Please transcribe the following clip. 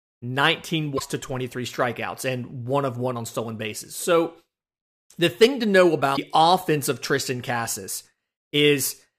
19 to 23 strikeouts, and one of one on stolen bases. So the thing to know about the offense of Triston Casas is